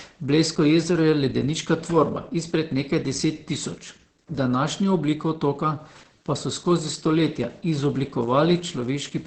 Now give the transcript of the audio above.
Blejsko jezero je ledeniška tvorba izpred nekaj deset tisoč, današnjo obliko otoka pa so skozi stoletja izoblikovali človeški